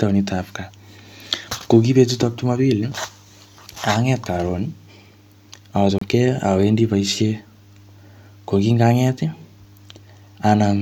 taonitab kaa ko kibetutab jumapili ang'et karon achopkei awendi boishet ko kingang'et anaam